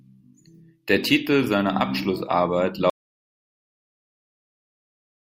Der Titel seiner Abschlussarbeit